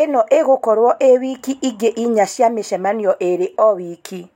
ĩno ĩgũkorwo ĩĩ wiki ingĩ inya cia mĩcemanio ĩĩrĩ o wiki